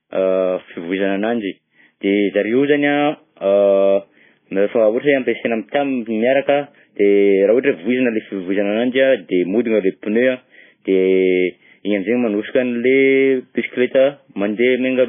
a fivoizana ananjy, de zareo io zany an a rehefa ohatra ampiasaina mita- miaraka an de raha ohatra hoe voizina ilay fivoizana ananjy de mihodina ilay pneu an, dia iny amizay manosika an'ilay bisikileta mandeha menga